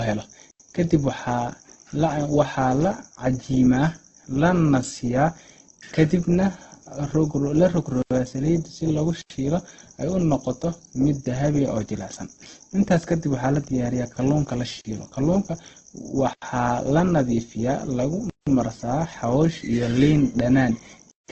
helo. Kadib waxaa la cajiimaa, la nasiiyaa, ka dibna la rogrogaa oo saliid lagu shiilaa ilaa ay ka noqoto mid dahabi ah oo jilicsan. Intaas kadib waxaa la diyaariyaa kalluunka la shiilayo. Kalluunka waxaa la nadiifiyaa, lagu marsadaa xawaash iyo liin dhanaan,